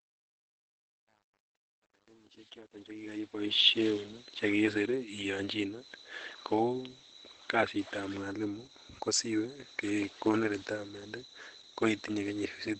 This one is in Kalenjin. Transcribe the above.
iwe retirement anan kenyisiek choto chekikiboisien chekikisir iyachine kouu, kasitab mwalimu